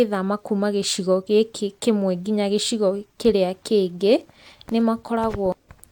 magĩthama kuuma gĩcigo gĩkĩ kĩmwe nginya gĩcigo kĩrĩa kĩngĩ nĩ makoragwo